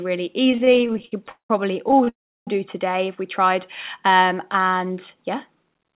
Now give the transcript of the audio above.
really easy. We could probably all do today if we tried. Um, and yeah,